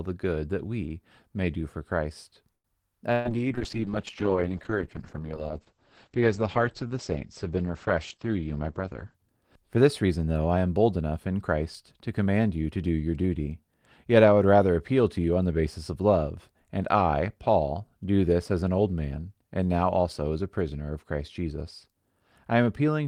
the good that we may do for Christ. I have indeed received much joy and encouragement from your love, because the hearts of the saints have been refreshed through you, my brother. For this reason, though, I am bold enough in Christ to command you to do your duty Yet I would rather appeal to you on the basis of love. And I, Paul, do this as an old man, and now also as a prisoner of Christ Jesus. I am appealing